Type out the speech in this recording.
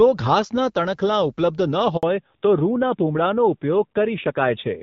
જો ઘાસનાં તણખલાં ઉપલબ્ધ ન હોય તો રૂનાં પૂમડાંનો ઉપયોગ કરી શકાય છે.